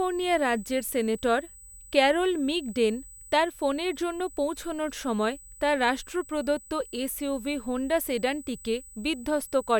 রাজ্যের senator, Carol Migden, তার ফোনের জন্য পৌঁছানোর সময় তার রাষ্ট্র প্রদত্ত এসইউভি, হোন্ডা সেডানটিকে বিধ্বস্ত করে।